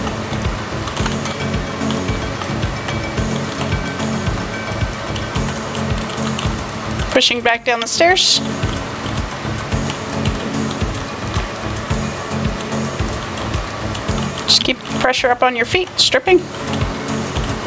Pushing back down the stairs. Just keep pressure up on your feet. Stripping.